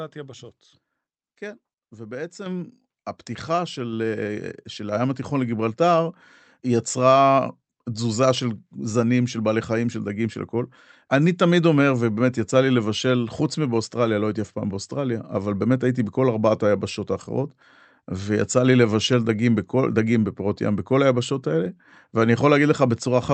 ו... יבשות. כן, ובעצם הפתיחה של, אה, של הים התיכון לגיברלטר יצרה תזוזה של זנים, של בעלי חיים, של דגים, של הכל. אני תמיד אומר, ובאמת יצא לי לבשל, חוץ מבאוסטרליה, לא הייתי אף פעם באוסטרליה, אבל באמת הייתי בכל ארבעת היבשות האחרות. ויצא לי לבשל דגים, בכל, דגים בפירות ים בכל היבשות האלה, ואני יכול להגיד לך בצורה חד